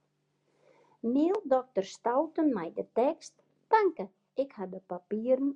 Mail dokter Stouten mei de tekst: Tanke, ik ha de papieren